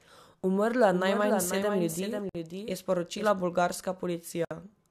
Umrlo je najmanj sedem ljudi, je sporočila bolgarska policija.